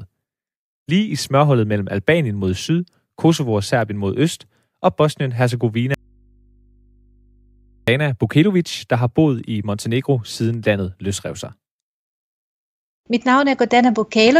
Lige i smørhullet mellem Albanien mod syd, Kosovo og Serbien mod øst, og Bosnien-Herzegovina Gordana Bukelovic, der har boet i Montenegro siden landet løsrev sig. Mit navn er Gordana Bukelovic,